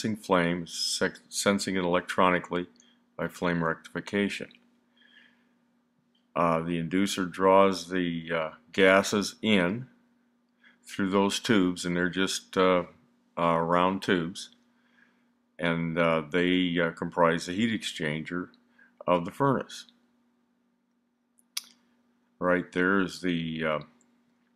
flame, sensing it electronically by flame rectification. Uh, the inducer draws the uh, gases in through those tubes, and they're just uh, uh round tubes, and uh, they uh, comprise the heat exchanger of the furnace. Right there is the